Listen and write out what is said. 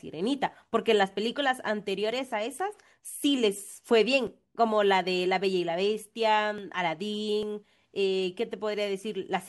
Sirenita, porque las películas anteriores a esas sí les fue bien, como la de La Bella y la Bestia, mm, Aladdin, eh, ¿qué te podría decir? La